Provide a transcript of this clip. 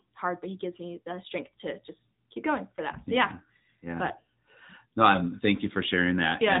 hard. But he gives me the strength to just keep going for that. So yeah, yeah. yeah. But no, thank you for sharing that. Yeah.